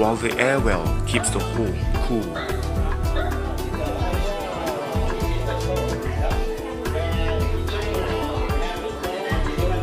while the air well keeps the home cool.